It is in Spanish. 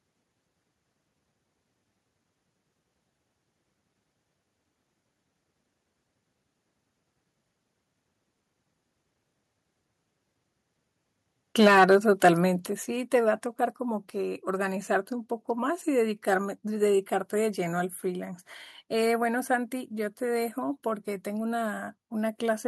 Claro, totalmente. Sí, te va a tocar como que organizarte un poco más y dedicarme, dedicarte de lleno al freelance. Eh, bueno, Santi, yo te dejo porque tengo una, una clase